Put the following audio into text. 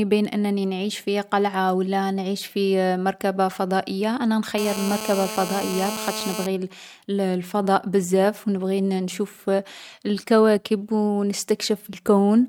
بين أنني نعيش في قلعة و لا نعيش في مركبة فضائية، أنا نخيّر المركبة الفضائية لخطش نبغي الـ الفضاء بزاف و نبغي نـ نشوف الكواكب او نستكشف الكون.